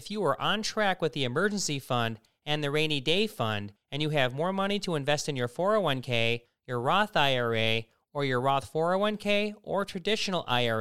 you are on track with the emergency fund and the rainy day fund, and you have more money to invest in your 401k, your Roth IRA, or your Roth 401k or traditional IRA,